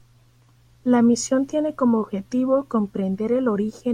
La misión tiene como objetivo comprender el origen